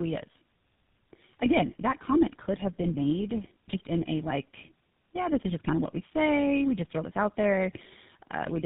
he is. Again, that comment could have been made just in a like, yeah, this is just kind of what we say. We just throw this out there. Uh, it